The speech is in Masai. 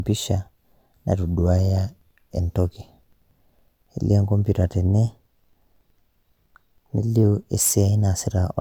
empisha, naitoduaya entoki. Elio enkompita tene, nelio esiai naasita